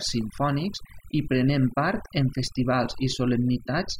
simfònics i prenent part en festivals i solemnitats